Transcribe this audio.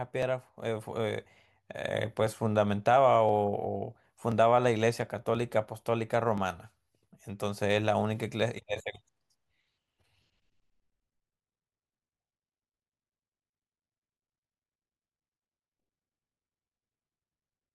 esa piedra eh, fu- eh, eh, pues fundamentaba o, o fundaba la iglesia católica apostólica romana. Entonces es la única iglesia.